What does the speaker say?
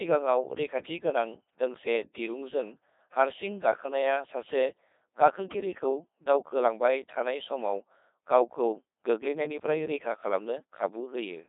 सिगाङाव रैखाथि गोनां दोंसे दिरुंजों हारसिं गाखोनाया सासे गाखोगिरिखौ दावखोलांबाय थानाय समाव गावखौ गोग्लैनायनिफ्राय रैखा खालामनो खाबु होयो।